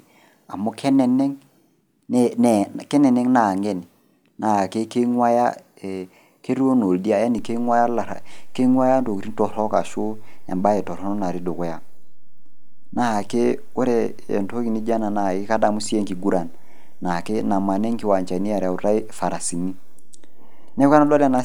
amu keneneng' nee, keneneng' naa ng'en naake keing'uaya, ketuu nooldia yani keing'uaya olarra, keing'uaya ntokitin torrok ashu embaye torrono natii dukuya. Naakee ore entoki nijo ena nai kadamu sii enkiguran naake namani nkiwanjani ereutai farasini. Neaku enadol